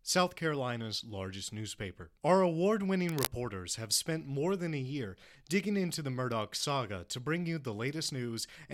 South Carolina's largest newspaper. Our award winning reporters have spent more than a year digging into the Murdaugh saga to bring you the latest news